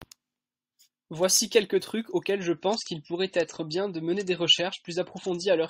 voici quelques trucs auxquels je pense qu'il pourrait être bien de mener des recherches plus approfondies à leur